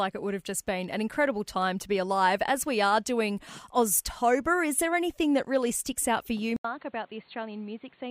like it would have just been an incredible time to be alive. As we are doing Oztober, is there anything that really sticks out for you, Mark, about the Australian music scene